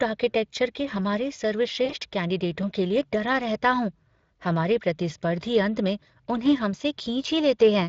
Architecture के हमारे सर्वश्रेष्ठ कैंडिडेटों के लिए डरा रहता हूँ। हमारे प्रतिस्पर्धी अंत में उन्हें हम से खींच ही लेते हैं।